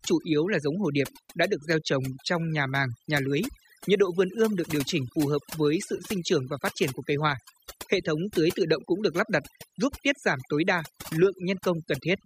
chủ yếu là giống hồ điệp đã được gieo trồng trong nhà màng, nhà lưới. Nhiệt độ vườn ươm được điều chỉnh phù hợp với sự sinh trưởng và phát triển của cây hoa. Hệ thống tưới tự động cũng được lắp đặt giúp tiết giảm tối đa lượng nhân công cần thiết.